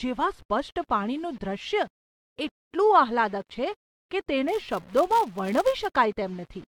જેવા સ્પષ્ટ પાણીનું દૃશ્ય એટલું આહ્લાદક છે કે તેેને શબ્દોમાં વર્ણવી શકાય તેમ નથી!